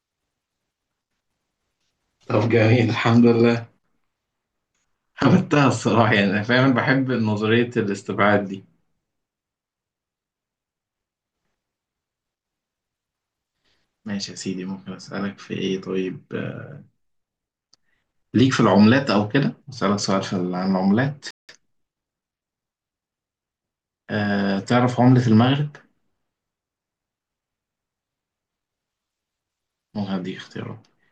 طب جميل الحمد لله عملتها الصراحة يعني أنا فعلا بحب نظرية الاستبعاد دي ماشي يا سيدي ممكن أسألك في إيه طيب آه، ليك في العملات أو كده أسألك سؤال في ال- عن العملات أه تعرف عملة المغرب؟ ممكن أديك اختيارات